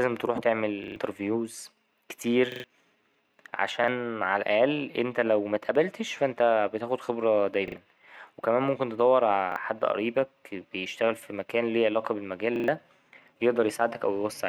ولازم تروح تعمل انترڤيوز كتير عشان على الأقل أنت لو متقبلتش فا أنت بتاخد خبرة دايما وكمان ممكن تدور على حد قريبك بيشتغل في مكان له علاقة بالمكان ده يقدر يساعدك أو يوصي